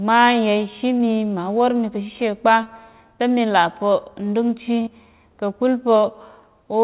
má n yà ishi mi ma wor mi ka̱ shishe kpa̱, te mi là pa̱ n ɗəngchi ka̱kul pa̱